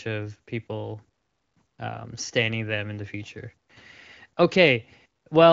of people um, standing them in the future. Okay, well,